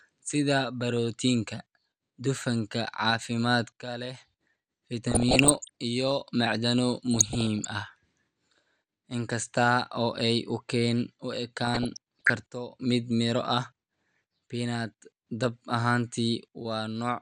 sida borotiinka, dufanka caafimaadka leh, fiitamiino iyo macdano muhiim ah. Inkasta oo ay u ekaan karto mid miro ah, peanut dhab ahaantii waa nooc